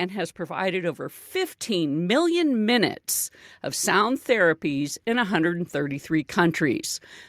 and has provided over 15 million minutes of sound therapies in 133 countries.